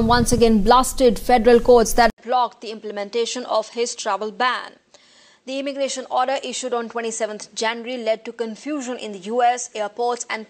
once again blasted federal courts that blocked the implementation of his travel ban. The immigration order issued on 27th January led to confusion in the US airports and